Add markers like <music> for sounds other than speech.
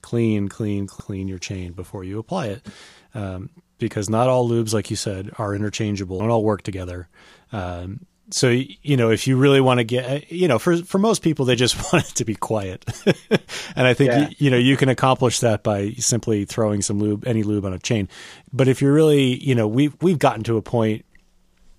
clean, clean, clean, clean your chain before you apply it. Um, because not all lubes, like you said, are interchangeable. don't all work together. Um, so you know, if you really want to get, uh, you know, for for most people, they just <laughs> want it to be quiet. <laughs> and I think yeah. you, you know you can accomplish that by simply throwing some lube, any lube, on a chain. But if you're really, you know, we've we've gotten to a point